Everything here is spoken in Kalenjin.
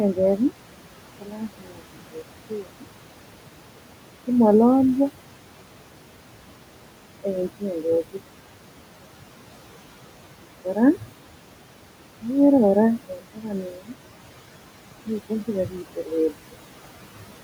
chengeng komoche kibochii beek si mololyo en chengeng chuton koraa agere koraa en taban yu miten chekakitelesi